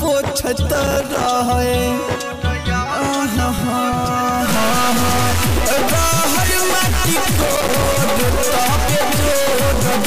पोछत रहे कोड तबे जोर